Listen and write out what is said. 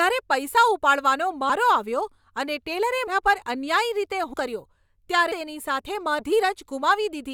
જ્યારે પૈસા ઉપાડવાનો મારો વારો આવ્યો અને ટેલરે મારા પર અન્યાયી રીતે કર્યો, ત્યારે તેની સાથે મારી ધીરજ ગુમાવી દીધી.